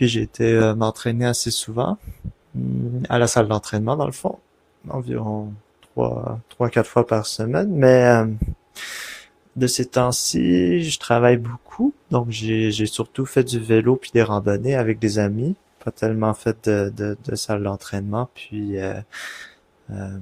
puis j'ai été euh, m'entraîner assez souvent mm, à la salle d'entraînement, dans le fond, environ trois, trois, quatre fois par semaine. Mais euh, de ces temps-ci, je travaille beaucoup, donc j'ai j'ai surtout fait du vélo puis des randonnées avec des amis, pas tellement fait de, de, de salle d'entraînement. Puis euh, Euh,